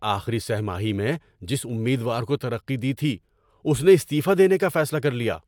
آخری سہ ماہی میں جس امیدوار کو ترقی دی تھی اس نے استعفیٰ دینے کا فیصلہ کر لیا۔